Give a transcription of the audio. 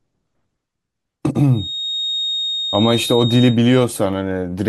Ama işte o dili biliyorsan hani direkt